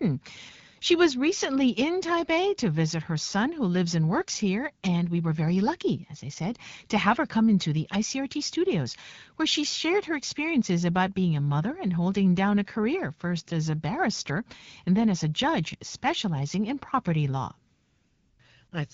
Britain. She was recently in Taipei to visit her son who lives and works here, and we were very lucky, as I said, to have her come into the ICRT studios, where she shared her experiences about being a mother and holding down a career, first as a barrister and then as a judge specializing in property law. I